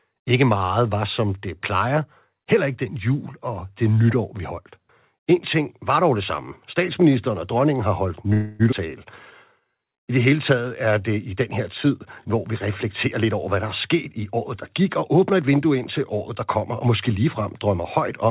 Ikke meget var, som det plejer. Heller ikke den jul og det nytår, vi holdt. En ting var dog det samme. Statsministeren og dronningen har holdt nytårstal, i det hele taget er det i den her tid, hvor vi reflekterer lidt over, hvad der er sket i året, der gik, og åbner et vindue ind til året, der kommer, og måske ligefrem drømmer højt